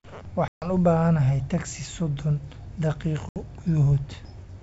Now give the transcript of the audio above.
Waxaan u baahanahay taksi soddon daqiiqo gudahood